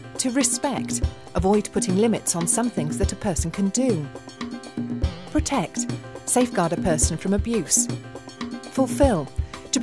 to respect, avoid putting limits on some things that a person can do. Protect, safeguard a person from abuse. Fulfill, to